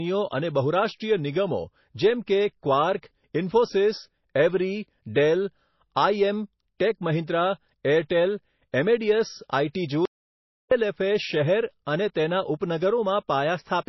અને બહુરાષ્ટ્રીય નિગમો જેમ કે Quark, Infosys, Avaya, Dell, IBM, Tech Mahindra, Airtel, Amadeus IT જુથ, ડીએલએફે શહેર અને તેના ઉપનગરોમાં પાયા સ્થાપ્યા